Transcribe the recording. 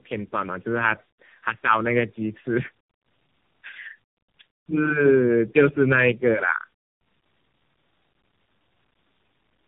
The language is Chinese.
片段嘛，就是他他烧那个鸡翅。是，就是那一个啦。